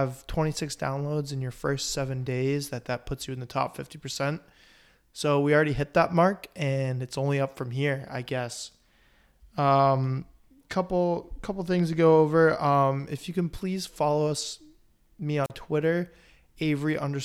have 26 downloads in your first seven days, that that puts you in the top 50%. So we already hit that mark, and it's only up from here, I guess. Um, couple couple things to go over. Um, if you can please follow us, me on Twitter, Avery underscore